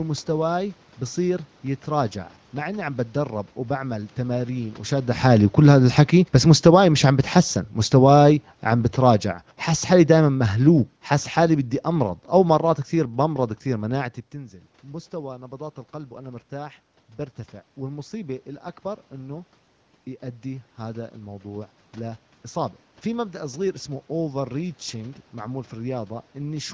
مستواي بصير يتراجع مع اني عم بتدرب وبعمل تمارين وشاد حالي وكل هذا الحكي بس مستواي مش عم بتحسن مستواي عم بتراجع حس حالي دائما مهلوك حس حالي بدي امرض او مرات كثير بمرض كثير مناعتي بتنزل مستوى نبضات القلب وانا مرتاح برتفع والمصيبه الاكبر انه يؤدي هذا الموضوع لاصابه في مبدا صغير اسمه اوفر ريتشنج معمول في الرياضه اني